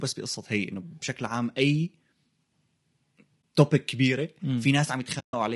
بس بقصه هي انه بشكل عام اي توبك كبيره مم. في ناس عم يتخانقوا